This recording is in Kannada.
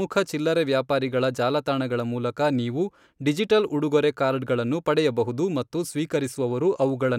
ಚಿಲ್ಲರೆ ವ್ಯಾಪಾರಿಗಳ ಜಾಲತಾಣಗಳ ಮೂಲಕ ನೀವು ಡಿಜಿಟಲ್ ಉಡುಗೊರೆ ಕಾರ್ಡ್ಗಳನ್ನು ಪಡೆಯಬಹುದು ಮತ್ತು ಸ್ವೀಕರಿಸುವವರು ಅವುಗಳನ್ನು